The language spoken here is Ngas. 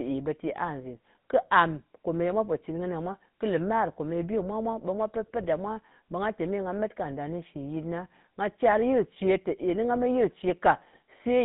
tē te a nzìn. Kɨ am komeye mwa pò cɨn kɨnɨ ɗa mwa, lɨmar komeye bi kɨ mwa mwa, ɓe mwa pet-pet ɗa mwa, ɓe nga tè me nga met kà nda ni shɨ yɨtna. Nga cyar yɨl ce te nga me yɨl ce ka se